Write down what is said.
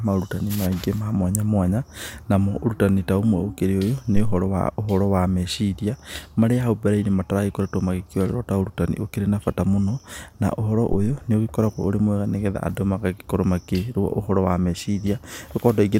maũrutani maingĩ ma mwanya mwanya namo ũrutani ta ũmwe ũkĩri ta ũyũ, nĩ ũhoro wa ũhoro wa meciria marĩa hau mbere-inĩ mataragĩkoretwo magĩkĩoererwo ta ũrutani ũrĩ na bata mũno, na uhoro ũyũ nĩ ũgĩkoragwo ũrĩ mwega nĩ getha andũ magagĩkorwo makĩrwo ũhoro wa meciria andũ aingĩ